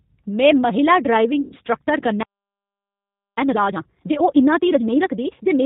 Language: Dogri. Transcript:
में महिला ड्राइविंग इंस्ट्रक्टर कन्नै नराज आं जे ओह् इन्ना धीरज नेईं रखदी जे